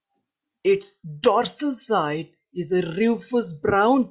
Its dorsal side is a rufous-brown